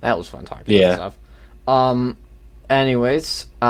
That was fun talking. Yeah. stuff. Um. Anyways, uh,